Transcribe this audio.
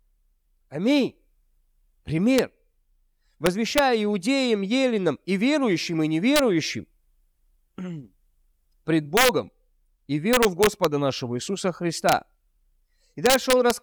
Аминь. Пример. Возвещая иудеям, еленам и верующим, и неверующим пред Богом и веру в Господа нашего Иисуса Христа. И дальше он